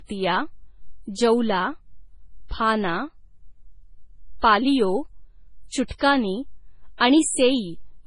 भातिया, जौला, फाना, पालियो, चुटकानी आणि सेई